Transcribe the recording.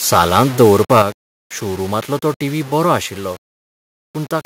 सालांत दवरपाक शोरूमांतलो तो टिव्ही बरो आशिल्लो, पूण ताका